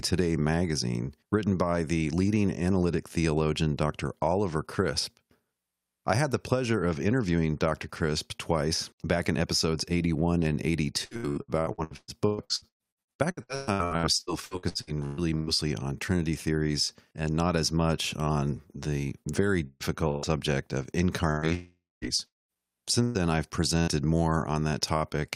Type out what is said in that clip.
Today magazine, written by the leading analytic theologian Dr. Oliver Crisp. I had the pleasure of interviewing Dr. Crisp twice, back in episodes 81 and 82, about one of his books. Back at that time, I was still focusing really mostly on Trinity theories and not as much on the very difficult subject of incarnation theories. Since then, I've presented more on that topic